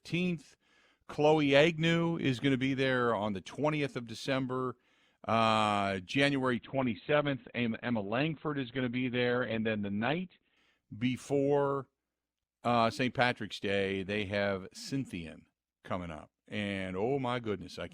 15th. Chloe Agnew is going to be there on the 20th of December. Uh, January 27th, Emma Langford is going to be there. And then the night before uh, St. Patrick's Day, they have Cynthian coming up. And oh my goodness, I